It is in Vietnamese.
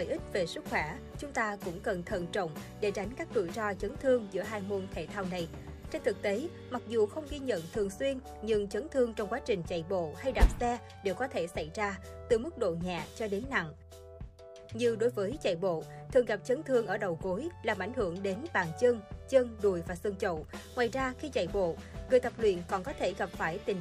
ích về sức khỏe, chúng ta cũng cần thận trọng để tránh các rủi ro chấn thương giữa hai môn thể thao này. Trên thực tế, mặc dù không ghi nhận thường xuyên, nhưng chấn thương trong quá trình chạy bộ hay đạp xe đều có thể xảy ra, từ mức độ nhẹ cho đến nặng. Như đối với chạy bộ, thường gặp chấn thương ở đầu gối làm ảnh hưởng đến bàn chân, chân, đùi và xương chậu. Ngoài ra, khi chạy bộ, người tập luyện còn có thể gặp phải tình